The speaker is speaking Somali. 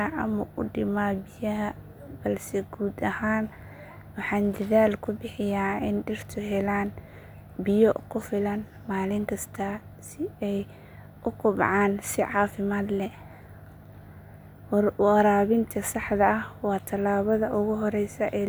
ama u dhimaa biyaha balse guud ahaan waxaan dadaal ku bixiyaa in dhirtu helaan biyo ku filan maalin kasta si ay u kobcaan si caafimaad leh. Waraabinta saxda ah waa tallaabada ugu horreysa ee